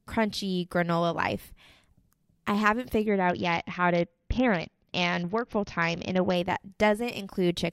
crunchy granola life. I haven't figured out yet how to parent and work full time in a way that doesn't include Chick